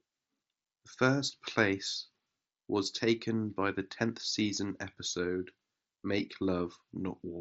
The first place was taken by the tenth season episode "Make Love, Not